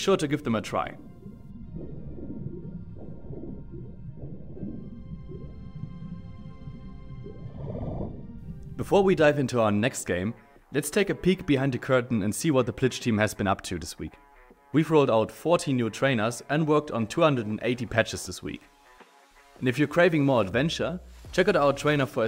sure to give them a try. Before we dive into our next game, let's take a peek behind the curtain and see what the Plitch team has been up to this week. We've rolled out 40 new trainers and worked on 280 patches this week. And if you're craving more adventure, Check out our trainer for